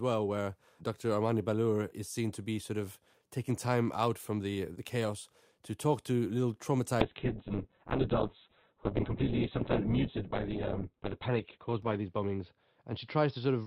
well, where Dr. Amani Ballour is seen to be sort of taking time out from the, the chaos to talk to little traumatized kids and, and adults who have been completely sometimes muted by the um, by the panic caused by these bombings. And she tries to sort of